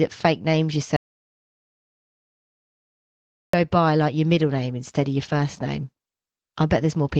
that fake names yourself go by like your middle name instead of your first name? I bet there's more